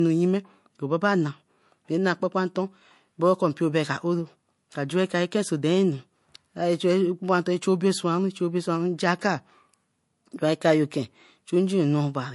yime, obabana ikpapanto berekor mpio ka oro, ka juen eke nken tima ko obo chu obeswanru, ochu obeswanru njakar, juen ekayo eken, chu njoyo kor